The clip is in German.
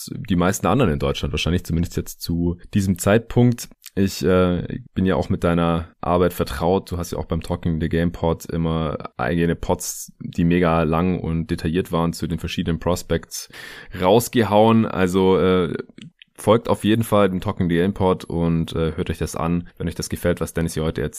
die meisten anderen in Deutschland wahrscheinlich, zumindest jetzt zu diesem Zeitpunkt. Ich äh, bin ja auch mit deiner Arbeit vertraut. Du hast ja auch beim Talking the Game Pod immer eigene Pods, die mega lang und detailliert waren zu den verschiedenen Prospects rausgehauen. Also äh, folgt auf jeden Fall dem Talking the Import und äh, hört euch das an, wenn euch das gefällt, was Dennis hier heute